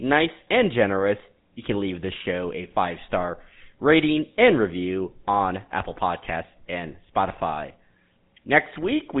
nice and generous, you can leave the show a five star rating and review on Apple Podcasts and Spotify. Next week, we